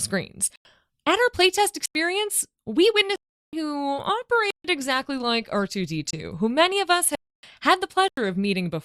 screens. At our playtest experience, we witnessed who operated exactly like R2D2, who many of us had the pleasure of meeting